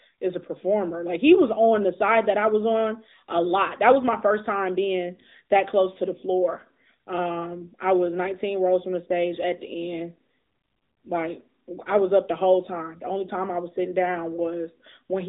is a performer. Like he was on the side that I was on a lot. That was my first time being that close to the floor. Um, I was 19 rows from the stage at the end. Like I was up the whole time. The only time I was sitting down was when